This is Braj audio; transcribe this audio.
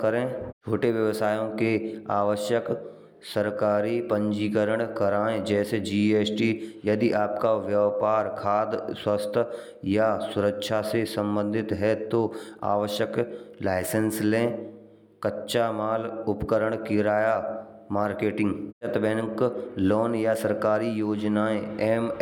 करें। छोटे व्यवसायों के आवश्यक सरकारी पंजीकरण कराएं। जैसे जीएसटी यदि आपका व्यापार खाद स्वास्थ्य या सुरक्षा से संबंधित है। तो आवश्यक लाइसेंस लें। कच्चा माल उपकरण किराया मार्केटिंग। जैट बैंक लोन या सरकारी योजनाएं